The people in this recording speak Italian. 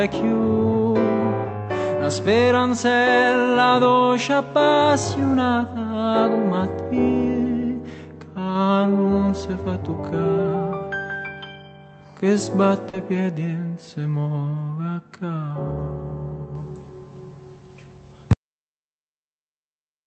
più la speranzella doce appassionata come a te che non si fa toccare che sbatte piedi e non si muove a capo